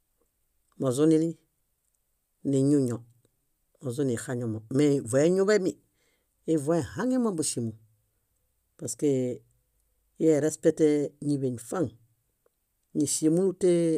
Mozunili niñuño, muzinili nixañomo. Mee voeñuḃemi, íi vohaŋemaŋ búŝimu. Paskee ierespetee ñíḃeñ faŋ. Ñíŝimulutee